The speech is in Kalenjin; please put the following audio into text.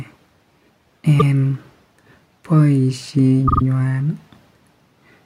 en boishenywan